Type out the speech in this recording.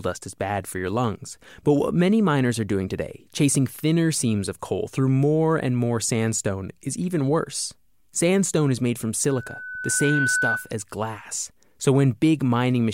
dust is bad for your lungs. But what many miners are doing today, chasing thinner seams of coal through more and more sandstone, is even worse. Sandstone is made from silica, the same stuff as glass. So when big mining